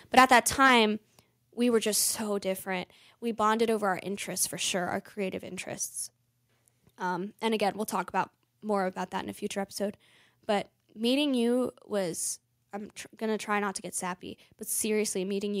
But at that time, we were just so different. We bonded over our interests for sure, our creative interests. Um, and again, we'll talk about more about that in a future episode. But meeting you was, I'm tr- going to try not to get sappy, but seriously, meeting